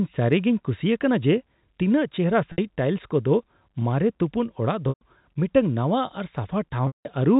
ᱥᱟᱹᱨᱤᱜᱮᱧ ᱠᱩᱥᱤ ᱟᱠᱟᱱᱟ ᱡᱮ ᱛᱤᱱᱟᱹᱜ ᱪᱮᱦᱚᱨᱟ ᱥᱟᱹᱦᱤᱡ ᱴᱟᱭᱤᱞ ᱠᱚᱫᱚ ᱢᱟᱨᱮ ᱛᱩᱯᱩᱱ ᱚᱲᱟᱜ ᱫᱚ ᱢᱤᱫᱴᱟᱝ ᱱᱟᱣᱟ ᱟᱨ ᱥᱟᱯᱷᱟ ᱴᱷᱟᱶ ᱟᱹᱨᱩ